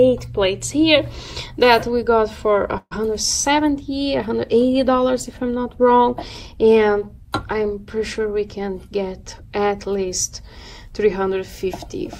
eight plates here that we got for 170 $180 if I'm not wrong. And I'm pretty sure we can get at least 350